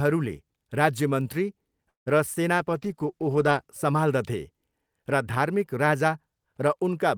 भाइहरूले राज्यमन्त्री र सेनापतिको ओहदा सम्हाल्दथे र धार्मीक राजा र उनका